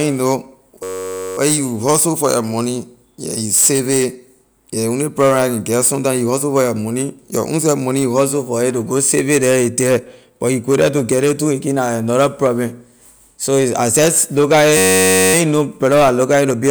you know where you hustle for your money yeah you save it ley only problem I can get sometime you hustle for your money your ownseh money you hustle for it to go save it the a the but you go the to get ley too again la another problem so is I jus looka a you know brother I looka a to be